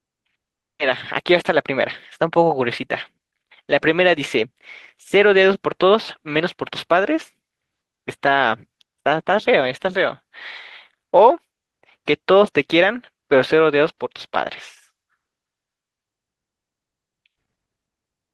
Mira, aquí está la primera. Está un poco curiosita. La primera dice, cero dedos por todos, menos por tus padres. Está, está, está feo, está feo. O que todos te quieran, pero cero dedos por tus padres.